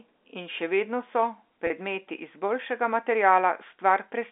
in še vedno so, predmeti iz boljšega materiala stvar